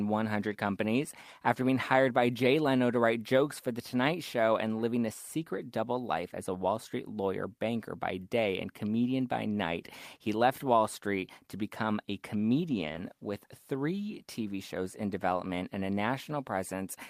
100 companies after being hired by Jay Leno to write jokes for The Tonight Show and living a secret double life as a Wall Street lawyer, banker by day and comedian by night. He left Wall Street to become a comedian with 3 TV shows in development and a national presence